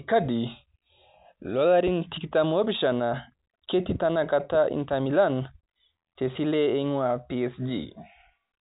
Ikadi, loolarin tikitam oopishana ketii tenakata intamilan tesile eing'ua psg